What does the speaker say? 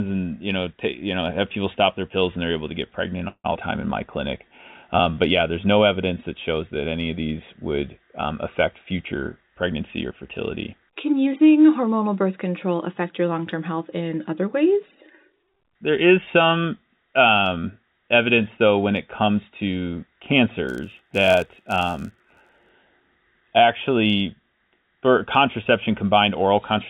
and you know you know have people stop their pills and they're able to get pregnant all time in my clinic um, but yeah there's no evidence that shows that any of these would um, affect future pregnancy or fertility can using hormonal birth control affect your long-term health in other ways there is some um, evidence, though, when it comes to cancers, that um, actually birth, contraception, combined oral